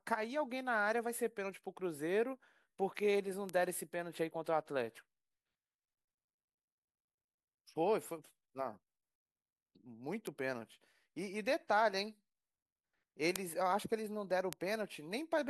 cair alguém na área, vai ser pênalti pro Cruzeiro, porque eles não deram esse pênalti aí contra o Atlético. Foi, foi, não, muito pênalti. E, e detalhe, hein? Eles, eu acho que eles não deram o pênalti nem para